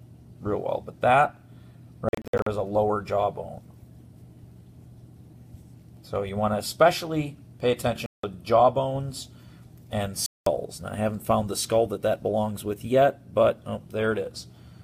real well, but that right there is a lower jawbone. So you want to especially pay attention to jawbones and skulls. Now I haven't found the skull that that belongs with yet, but oh, there it is.